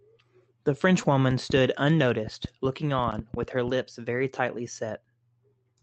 The Frenchwoman stood unnoticed, looking on with her lips very tightly set.